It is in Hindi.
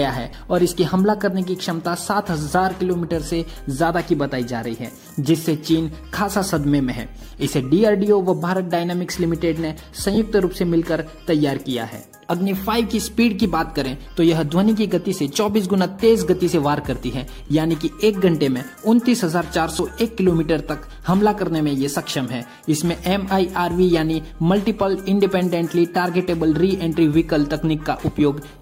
गया है और इसकी हमला करने की क्षमता सात किलोमीटर से ज्यादा की बताई जा रही है जिससे चीन खासा सदमे में है इसे डीआरडीओ व भारत डायनामिक्स लिमिटेड ने संयुक्त रूप से मिलकर तैयार किया है अग्नि 5 की स्पीड की बात करें तो यह ध्वनि की गति से 24 गुना तेज गति से वार करती है यानी कि एक घंटे में उनतीस किलोमीटर तक हमला करने में ये सक्षम है इसमें एम यानी multiple independently targetable re entry vehicle तकनीक का उपयोग